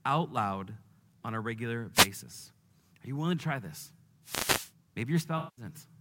out loud on a regular basis. Are you willing to try this? Maybe your spouse isn't.